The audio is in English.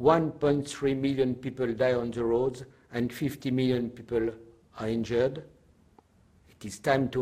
1.3 million people die on the roads and 50 million people are injured? It is time to